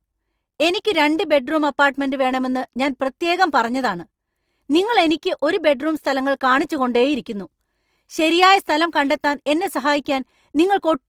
. എനിക്ക് രണ്ട് bedroom apartment വേണമെന്ന് ഞാൻ പ്രത്യേകം പറഞ്ഞതാണ് , നിങ്ങൾ എനിക്ക് ഒരു ബെഡ്‌റൂം സ്ഥലങ്ങൾ കാണിച്ച്‌ കൊണ്ടേയിരിക്കുന്നു . ശരിയായ സ്ഥലം കണ്ടെത്താൻ എന്നെ സഹായിക്കാൻ നിങ്ങൾക്ക് ഒട്ടും